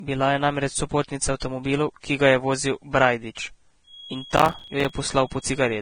Bila je namreč sopotnica v avtomobilu, ki ga je vozil Brajdič, in ta jo je poslal po cigarete.